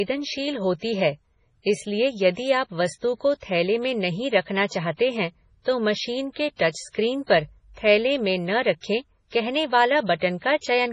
संवेदनशील होती है, इसलिए यदि आप वस्तु को थैले में नहीं रखना चाहते हैं, तो मशीन के टचस्क्रीन पर "थैले में न रखें" कहने वाला बटन का चयन